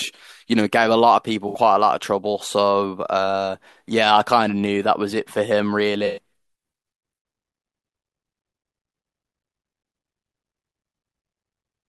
you know gave a lot of people quite a lot of trouble. So uh, yeah, I kind of knew that was it for him, really.